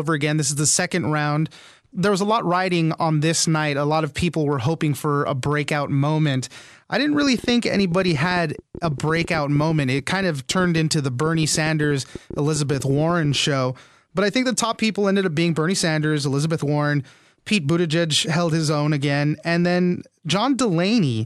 over again. This is the second round. There was a lot riding on this night. A lot of people were hoping for a breakout moment. I didn't really think anybody had a breakout moment. It kind of turned into the Bernie Sanders, Elizabeth Warren show. But I think the top people ended up being Bernie Sanders, Elizabeth Warren, Pete Buttigieg held his own again. And then John Delaney,